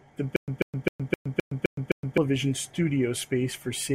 The building television studio space for City